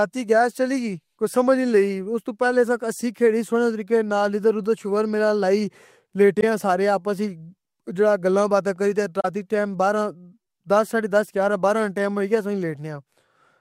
راتی گیس چلی گئی۔ کوئی سمجھ ای نی لگی، استو پہلے اسساں ہسسی کھیڑی سونے طریقے نال ادھر ادھر شغل میلا لائی، لیٹیاں سارے آپس وچ جیڑا گلاں باتیں کری تے، راتی ٹائم بارہ دس ساڑے دس گیارہ بارہ نا ٹائم ہوئیا تے اسسی لیٹنے آں۔